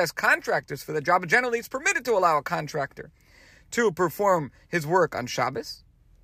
as contractors for the job, and generally it's permitted to allow a contractor to perform his work on Shabbos.